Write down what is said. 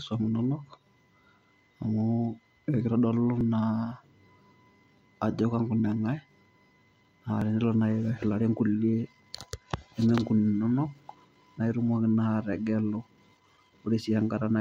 isuam inonok, amu ekitodolu naa ajo kanguneng'ae, na tenelo nai peshulare nkulie nemenguninonok, na itumoki naa ategelu. Ore si enkata nai